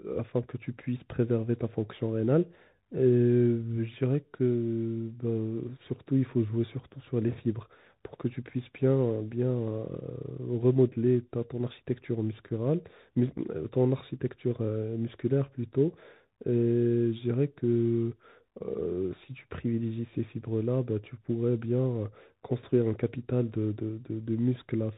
afin que tu puisses préserver ta fonction rénale. Euh, je dirais que bah, surtout, il faut jouer surtout sur les fibres pour que tu puisses bien, bien euh, remodeler ta, ton architecture muscurale, mus- euh, ton architecture euh, musculaire plutôt. Et je dirais que euh, si tu privilégies ces fibres-là, bah, tu pourrais bien euh, construire un capital de, de, de, de muscles à